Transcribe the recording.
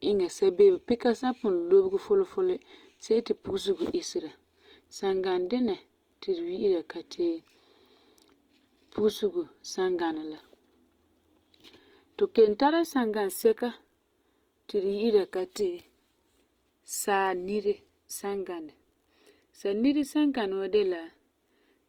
iŋɛ kusebego pika san pugum lobe fulefuli, see ti pugesego isegera. Sanganɛ dina ti tu wi'ira ka ti pugesego sanganɛ la. Tu kelum tara sangan sɛka ti ri wi'ira ka ti sanire sanganɛ. Sanire sanganɛ wa de la